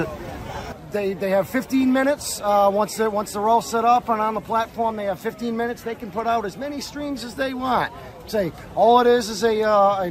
it they, they have 15 minutes uh, once they're once they're all set up and on the platform. They have 15 minutes. They can put out as many streams as they want. Say all it is is a uh,